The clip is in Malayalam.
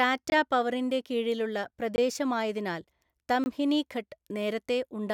ടാറ്റ പവറിന്റെ കീഴിലുള്ള പ്രദേശമായതിനാൽ തംഹിനി ഘട്ട് നേരത്തെ